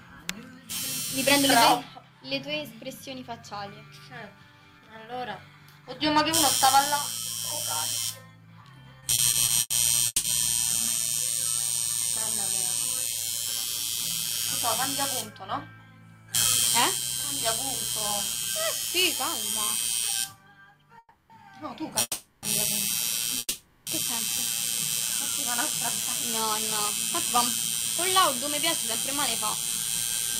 Mi prendo le tue, le tue espressioni facciali. Eh, allora. Oddio, ma che uno stava là. Oh, cazzo. Mamma mia. Scusa, cambia punto, no? Eh? Cambia punto. Eh sì, calma. No, tu cambia punto. In che senso? Fatti un'altra No, no. Tanto va un loud dove mi piace sempre male fa.